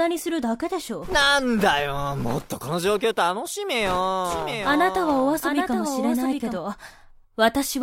駄にするだけでしょ。なんだよ、もっとこの状況楽しめよ。あなたはお遊びかもしれないけど、私